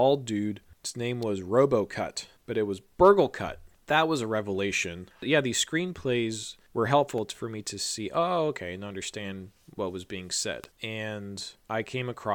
bald dude's name was Robocut, but it was Burglekutt. That was a revelation. Yeah, these screenplays were helpful for me to see, oh, okay, and understand what was being said. And I came